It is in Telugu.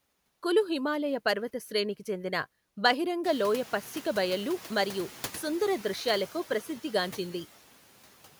కులు హిమాలయ పర్వత శ్రేణికి చెందిన బహిరంగ లోయ పచ్చిక బయళ్ళు మరియు సుందర దృశ్యాలకు ప్రసిద్ధి గాంచింది.